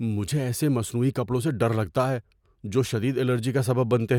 مجھے ایسے مصنوعی کپڑوں سے ڈر لگتا ہے جو شدید الرجی کا سبب بنتے